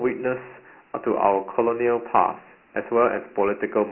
witness to our colonial past as well as political